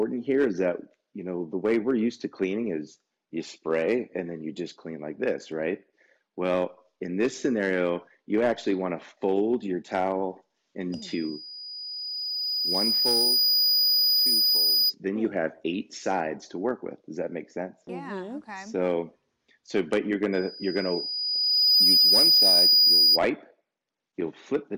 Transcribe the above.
important here is that you know, the way we're used to cleaning is you spray and then you just clean like this, right? Well, in this scenario, you actually want to fold your towel into one fold, two folds, then you have eight sides to work with. Does that make sense? Yeah, mm-hmm. okay. So so but you're going to you're going to use one side, you'll wipe, you'll flip the